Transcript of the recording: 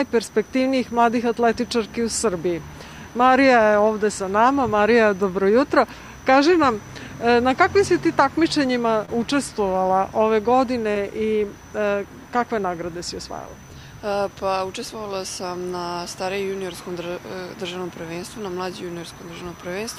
najperspektivnijih mladih atletičarki u Srbiji. Marija je ovde sa nama. Marija, dobro jutro. Kaži nam, na kakvim si ti takmičenjima učestvovala ove godine i kakve nagrade si osvajala? E, pa učestvovala sam na starije juniorskom e, državnom prvenstvu, na mlađe juniorskom državnom prvenstvu